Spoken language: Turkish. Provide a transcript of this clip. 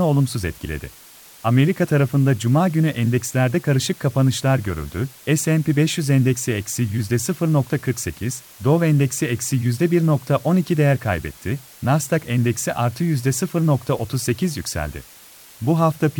olumsuz etkiledi. Amerika tarafında cuma günü endekslerde karışık kapanışlar görüldü. S&P 500 endeksi eksi %0.48, Dow endeksi eksi %1.12 değer kaybetti, Nasdaq endeksi artı %0.38 yükseldi. Bu hafta